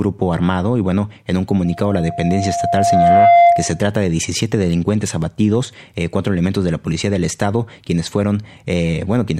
grupo armado y bueno, en un comunicado la dependencia estatal señaló que se trata de 17 delincuentes abatidos, eh, cuatro elementos de la policía del estado, quienes fueron, eh, bueno, quienes